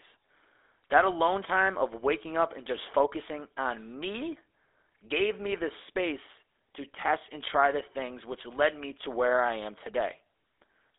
That alone time of waking up and just focusing on me gave me the space to test and try the things which led me to where I am today.